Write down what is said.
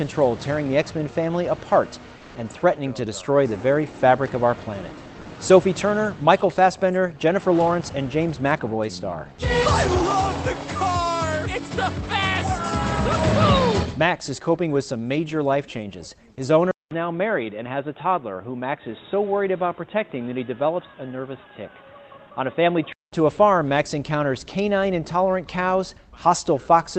control, tearing the X-Men family apart and threatening to destroy the very fabric of our planet. Sophie Turner, Michael Fassbender, Jennifer Lawrence, and James McAvoy star. I love the car! It's the best! Max is coping with some major life changes. His owner is now married and has a toddler who Max is so worried about protecting that he develops a nervous tic. On a family trip to a farm, Max encounters canine intolerant cows, hostile foxes,